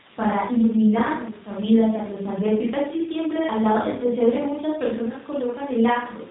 para iluminar nuestra vida, Carlos Alberto. Y casi siempre al lado del pesebre muchas personas colocan el árbol.